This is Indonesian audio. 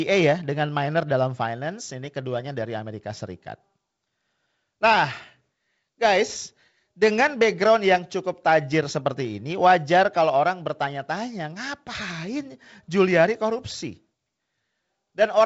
MBA ya, dengan minor dalam finance. Ini keduanya dari Amerika Serikat. Nah, guys, dengan background yang cukup tajir seperti ini, wajar kalau orang bertanya-tanya, ngapain Juliari korupsi? Dan